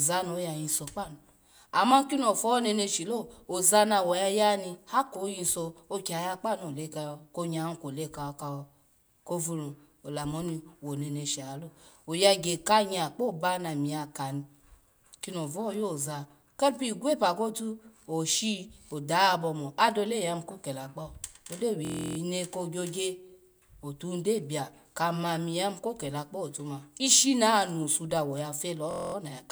zani oya yiso kpa nu ama kino gyovu neneshi lo oza ni oyayani oyiso oki yaviso kpa nu ole konyehi kwo ole kovunu. Olamu oni woneneshi lo, ogya ko nye kpo bana mi ya ka ni ko no baho yoza keripe igwope kotu oshi odabo mo adole nyya yimu ko kela kpawo, ogyo wino kogya gya konotubia kamo mi yayimu ko kela otuma ishi naya nusu dawo yafe laho